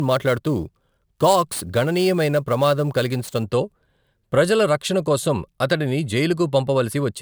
మాట్లాడుతూ, కాక్స్ గణనీయమైన ప్రమాదం కలిగించటంతో, ప్రజల రక్షణ కోసం అతడిని జైలుకు పంపవలసి వచ్చింది.